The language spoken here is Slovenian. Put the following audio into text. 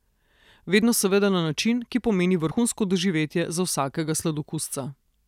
Vedno seveda na način, ki pomeni vrhunsko doživetje za vsakega sladokusca.